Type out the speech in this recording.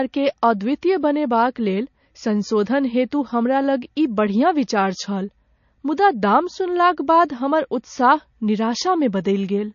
कारकेँ अद्वितीय बनेबाक लेल संशोधन हेतु हमरा लग ई बढ़िया विचार छल, मुदा दाम सुनलाक बाद हमर उत्साह निराशामे बदलि गेल।